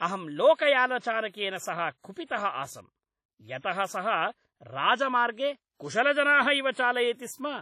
अहं लोकयानचालकेन सह कुपितः आसम् यतः सः राजमार्गे कुशलजनाः इव चालयति स्म।